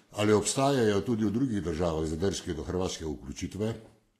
Ali obstajajo tudi v drugih državah zadržki do hrvaške vključitve?